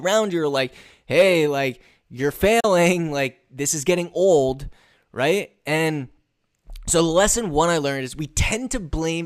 around you are like hey, like you're failing, like this is getting old, right? And so, lesson one I learned is we tend to blame